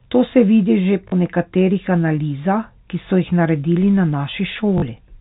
To se vidi že po nekaterih analizah, ki so jih naredili na naši šoli.